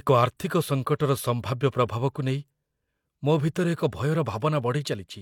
ଏକ ଆର୍ଥିକ ସଙ୍କଟର ସମ୍ଭାବ୍ୟ ପ୍ରଭାବକୁ ନେଇ ମୋ ଭିତରେ ଏକ ଭୟର ଭାବନା ବଢ଼ିଚାଲିଛି।